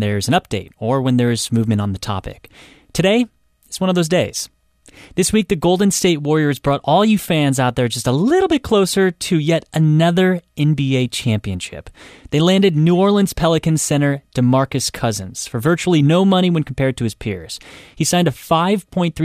there's an update or when there's movement on the topic. Today is one of those days. This week, the Golden State Warriors brought all you fans out there just a little bit closer to yet another NBA championship. They landed New Orleans Pelicans center DeMarcus Cousins for virtually no money when compared to his peers. He signed a $5.3